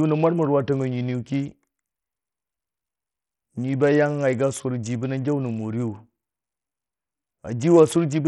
wʊ nən murmən ruwatangnga nyiiniiyʊ ki, nyʊii ba yang a sʊr ji bən